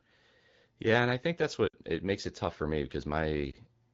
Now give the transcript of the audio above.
Yeah, and I think that's what it makes it tough for me because my